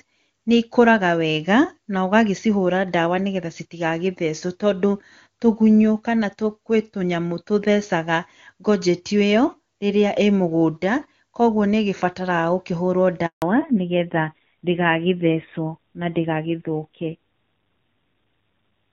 nĩ ikũraga wega nogacihũra ndawa nĩgetha citigagĩthecwo tondũ tũgũthũ kana gwĩ tũnyamũ tũthecaga ngojeti ĩyo rĩrĩa ĩ mũgũnda kwoguo nĩ ĩgĩbataraga gũkĩhũrwo ndawa nĩgetha ndĩgagĩthecwo na ndĩgagĩthũke.